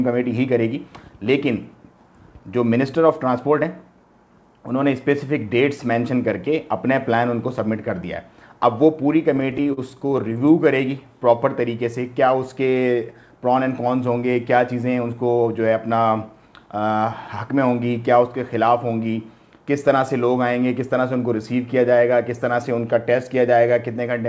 committee ही करेगी लेकिन जो मिनिस्टर ऑफ ट्रांसपोर्ट हैं उन्होंने स्पेसिफिक डेट्स मेंशन करके अपने प्लान उनको सबमिट कर दिया है अब वो पूरी कमेटी उसको रिव्यू करेगी प्रॉपर तरीके से क्या उसके प्रॉन एंड कॉन्स होंगे क्या चीज़ें उसको जो है अपना आ, हक में होंगी क्या उसके ख़िलाफ़ होंगी किस तरह से लोग आएंगे किस तरह से उनको रिसीव किया जाएगा किस तरह से उनका टेस्ट किया जाएगा कितने घंटे